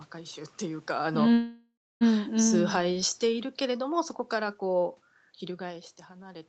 若い衆っていうか、あの、うんうん、崇拝しているけれども、そこからこう、翻して離れ